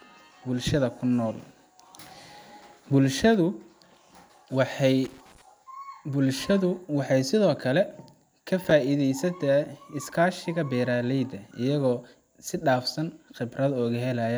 bulshada kunool bulshadu waxay sidokale ka faideysataa iskaashiga beeraleyda iyagoo si dhafsan khibrado oga helayaa